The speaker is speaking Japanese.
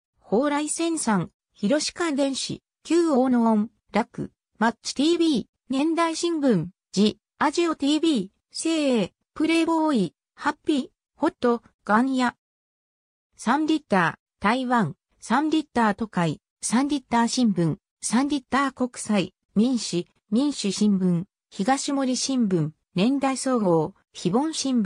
蓬莱戦産、広島電子、旧王の音、楽、マッチ TV、年代新聞、ジ、アジオ TV、精鋭、プレイボーイ、ハッピー、ホット、ガンヤ。3リッター、台湾、3リッター都会、3リッター新聞、3リッター国際、民主、民主新聞、東森新聞、年代総合、非凡新